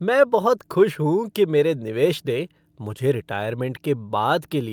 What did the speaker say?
मैं बहुत खुश हूँ कि मेरे निवेश ने मुझे रिटायरमेंट के बाद के